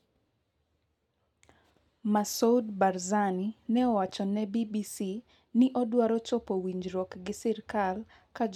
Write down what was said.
Massoud Barzani ne owacho ne BBC ni odwaro chopo winjruok gi sirikal ka